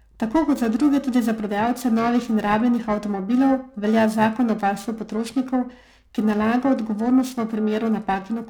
Tako kot za druge tudi za prodajalce novih in rabljenih avtomobilov velja zakon o varstvu potrošnikov, ki nalaga odgovornost v primeru napak in